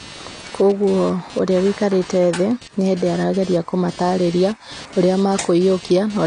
koguo ũrĩa ũikarĩte thĩ, nĩ hĩndĩ aramatarĩria ũrĩa mekũiyũkia